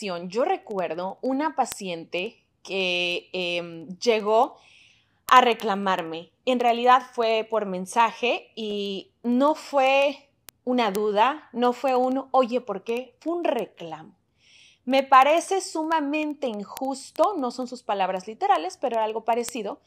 yo recuerdo una paciente que em, llegó a reclamarme. En realidad fue por mensaje y no fue una duda, no fue un oye, ¿por qué? Fue un reclamo. Me parece sumamente injusto, no son sus palabras literales, pero algo parecido,